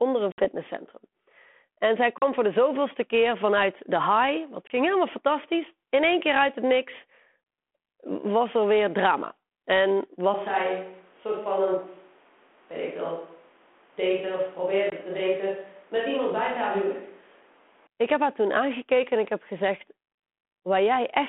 onder een fitnesscentrum. En zij kwam voor de zoveelste keer vanuit de high, wat ging helemaal fantastisch. In één keer uit het niks was er weer drama. En was zij een soort van aan het, weet ik veel, daten of probeerde te daten met iemand buiten haar huwelijk. Ik heb haar toen aangekeken en ik heb gezegd, waar jij echt